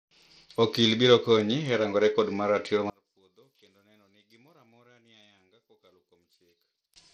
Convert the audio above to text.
okil biro konyi e rang'o rekod mar ratiro mar puodho kendo neno ni gimoro amora ni ayanga kokalo kuom chik